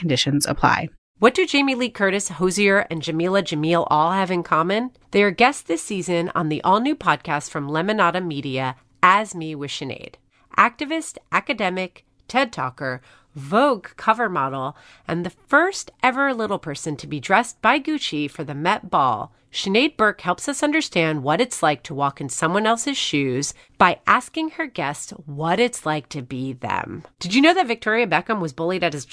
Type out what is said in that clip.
conditions apply. What do Jamie Lee Curtis, Hozier, and Jameela Jamil all have in common? They are guests this season on the all new podcast from Lemonada Media, As Me with Sinead. Activist, academic, TED Talker, Vogue cover model, and the first ever little person to be dressed by Gucci for the Met Ball, Sinead Burke helps us understand what it's like to walk in someone else's shoes by asking her guests what it's like to be them. Did you know that Victoria Beckham was bullied as a